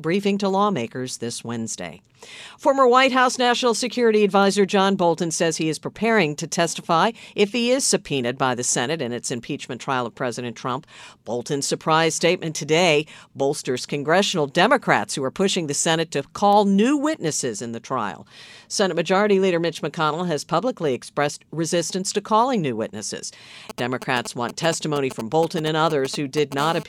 briefing to lawmakers this Wednesday. Former White House National Security Advisor John Bolton says he is preparing to testify if he is subpoenaed by the Senate in its impeachment trial of President Trump. Bolton's surprise statement today bolsters congressional Democrats who are pushing the Senate to call new witnesses in the trial. Senate Majority Leader Mitch McConnell has publicly expressed resistance to calling new witnesses. Democrats want testimony from Bolton and others who did not